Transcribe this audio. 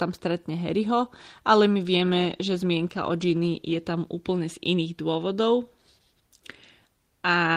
tam stretne Harryho, ale my vieme, že zmienka o Ginny je tam úplne z iných dôvodov. A